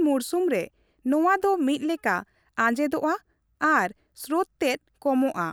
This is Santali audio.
ᱢᱩᱨᱥᱩᱢ ᱨᱮ ᱱᱚᱣᱟ ᱫᱚ ᱢᱤᱫᱞᱮᱠᱟ ᱟᱡᱮᱸᱫᱚᱜᱼᱟ ᱟᱨ ᱥᱨᱳᱛ ᱛᱮᱫ ᱠᱚᱢᱚᱜᱼᱟ